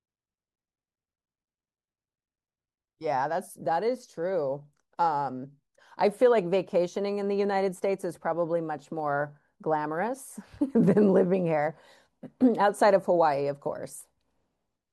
Yeah, that's that is true. Um, I feel like vacationing in the United States is probably much more glamorous than living here, outside of Hawaii, of course.